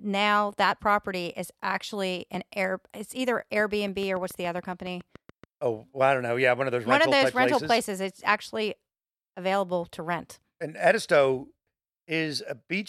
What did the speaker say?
now that property is actually an air. It's either Airbnb or what's the other company? Oh, well, I don't know. Yeah, one of those one of those rental places. places. It's actually available to rent. And Edisto is a beach